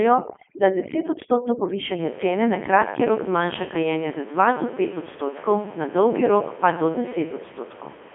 da desetodstotno povišanje cene na kratki rok zmanjša kajenje za dva do pet odstotkov, na dolgi rok pa do deset odstotkov.